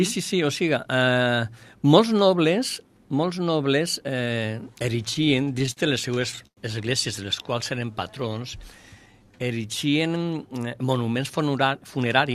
sí, sí, o sigui, eh, molts nobles molts nobles eh, erigien, dins de les seues esglésies, de les quals eren patrons, erigien eh, monuments funeraris,